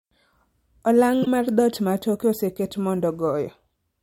Olang' mar dhoot ma toke oseket mondo goyo